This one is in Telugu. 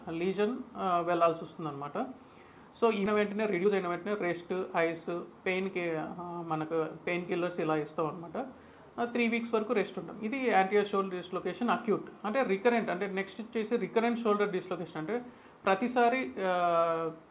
లీజన్ వెళ్ళాల్సి వస్తుంది అనమాట సో వెంటనే రిడ్యూస్ అయిన వెంటనే రెస్ట్ ఐస్ పెయిన్కి మనకు పెయిన్ కిల్లర్స్ ఇలా ఇస్తాం అనమాట త్రీ వీక్స్ వరకు రెస్ట్ ఉంటాం ఇది యాంటీఆర్ షోల్డర్ డిస్లొకేషన్ అక్యూట్ అంటే రికరెంట్ అంటే నెక్స్ట్ వచ్చేసి రికరెంట్ షోల్డర్ డిస్లొకేషన్ అంటే ప్రతిసారి